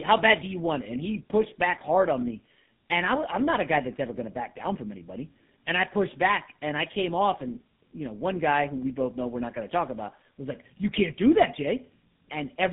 you, how bad do you want it? And he pushed back hard on me. And I, I'm not a guy that's ever going to back down from anybody. And I pushed back and I came off and you know, one guy who we both know we're not going to talk about was like, "You can't do that, Jay." And